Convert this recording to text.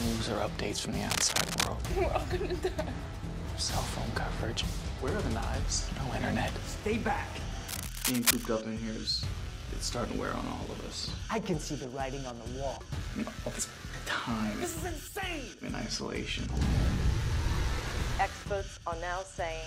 these are updates from the outside world. We're all gonna die. Cell phone coverage. Where are the knives? No internet. Stay back. Being cooped up in here is it's starting to wear on all of us. I can see the writing on the wall. All this time. This is insane. In isolation. Experts are now saying